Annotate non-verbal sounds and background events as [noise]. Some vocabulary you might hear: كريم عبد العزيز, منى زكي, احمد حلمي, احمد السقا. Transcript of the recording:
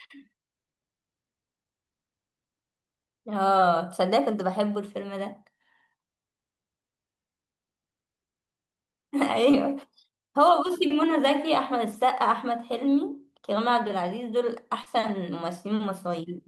اه تصدقي كنت بحبه الفيلم ده [laughs] ايوه هو بصي منى زكي احمد السقا احمد حلمي كريم عبد العزيز دول احسن ممثلين مصريين